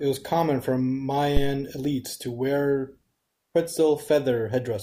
It was common for Mayan elites to wear quetzal feather